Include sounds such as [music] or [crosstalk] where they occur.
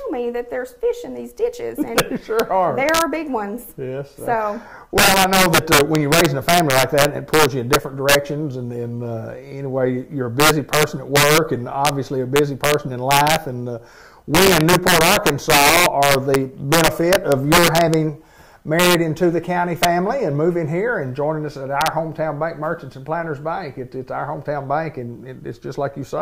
tell me that there's fish in these ditches. [laughs] And there sure are. There are big ones. Yes. So. Well, I know that uh, when you're raising a family like that, it pulls you in different directions. And then uh, anyway, you're a busy person at work, and obviously a busy person in life. And uh, we in Newport, Arkansas, are the benefit of your having married into the county family and moving here and joining us at our hometown bank, Merchants and Planters Bank. It, it's our hometown bank, and it, it's just like you say,